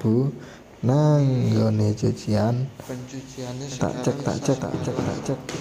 nang gone cucian pencuciannya tak cek tak cek